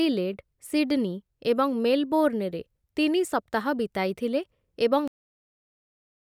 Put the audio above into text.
Adelaide, Sydney ଏବଂ ମେଲବୋର୍ଣ୍ଣରେ ତିନି ସପ୍ତାହ ବିତାଇଥିଲେ ଏବଂ